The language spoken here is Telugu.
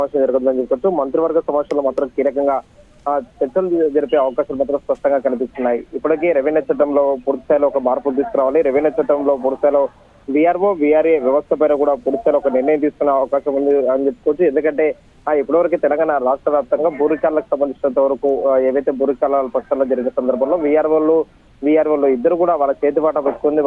సమావేశం జరుగుతుందని చెప్పొచ్చు మంత్రివర్గ సమావేశంలో మాత్రం కీలకంగా చర్చలు జరిపే అవకాశాలు మాత్రం స్పష్టంగా కనిపిస్తున్నాయి ఇప్పటికీ రెవెన్యూ చట్టంలో పూర్తిస్థాయిలో ఒక మార్పు తీసుకురావాలి రెవెన్యూ చట్టంలో పూర్తిస్థాయిలో విఆర్ఓ విఆర్ఏ వ్యవస్థ పైన కూడా పూర్తిగా ఒక నిర్ణయం తీసుకునే అవకాశం ఉంది అని చెప్పుకోవచ్చు ఎందుకంటే ఆ ఇప్పటివరకు తెలంగాణ రాష్ట్ర వ్యాప్తంగా బూరికాలకు సంబంధించినంత వరకు ఏవైతే బూరికాల పక్షాల్లో జరిగిన సందర్భంలో విఆర్ఓలు విఆర్ఓలు ఇద్దరు కూడా వాళ్ళ చేతిపాట పెట్టుకుంది